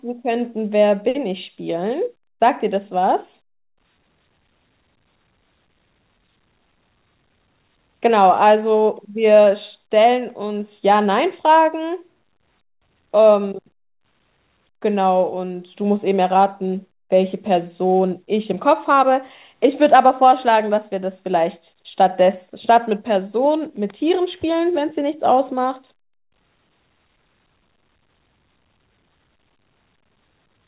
wir könnten Wer bin ich spielen. Sagt dir das was? Genau, also wir stellen uns Ja-Nein-Fragen. Ähm, genau, und du musst eben erraten, welche Person ich im Kopf habe. Ich würde aber vorschlagen, dass wir das vielleicht statt, des, statt mit Personen mit Tieren spielen, wenn es dir nichts ausmacht.